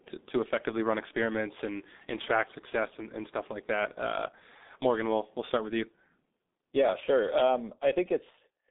to, to effectively run experiments and and track success and, and stuff like that? Uh, Morgan, we'll we'll start with you. Yeah, sure. Um, I think it's